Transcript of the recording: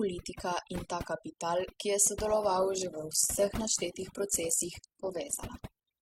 politika in ta kapital, ki je sodeloval že v vseh naštetih procesih, povezala.